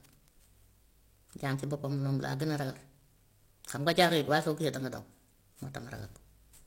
jaan ci boppam moom laa gën a ragal. Xam nga jaan rëyut waaye soo ko gisee danga daw moo tax ma ragal ko